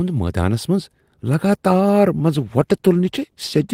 ہنٛد میدانس منز لگاتار منٛز وۄٹہٕ تُلنیہ چھ سیٚد